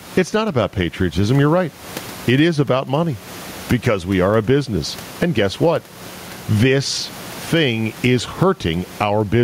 it's not about patriotism, you're right. It is about money because we are a business. And guess what? This thing is hurting our